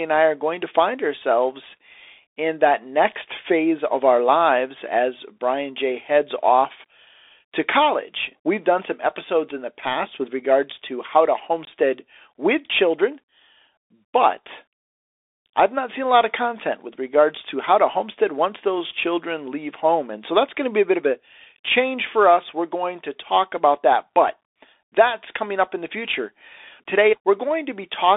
and I are going to find ourselves in that next phase of our lives as Brian J heads off to college. We've done some episodes in the past with regards to how to homestead with children, but I've not seen a lot of content with regards to how to homestead once those children leave home. And so that's going to be a bit of a change for us. We're going to talk about that, but that's coming up in the future. Today, we're going to be talking